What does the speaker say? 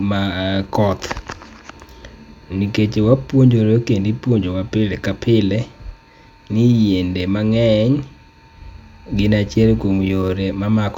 koth. Nikech wapuonjore kendo ipuonjowa pile ka pile ni yiende mang'eny gin achiel kuom yore mamako